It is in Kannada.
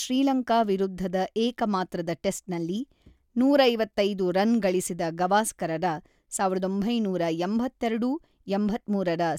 ಶ್ರೀಲಂಕಾ ವಿರುದ್ಧದ ಏಕಮಾತ್ರದ ಟೆಸ್ಟ್‌ನಲ್ಲಿ ನೂರ ಐವತ್ತೈದು ರನ್ ಗಳಿಸಿದ ಗವಾಸ್ಕರರ ಸಾವಿರದ ಒಂಬೈನೂರ ಎಂಬತ್ತೆರಡು-ಎಂಬತ್ತ್ಮೂರರ